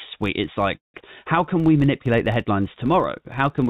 we it's like how can we manipulate the headlines tomorrow how can we